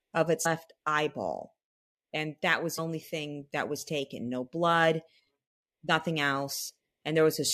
of its left eyeball, and that was only thing that was taken. No blood, nothing else, and there was a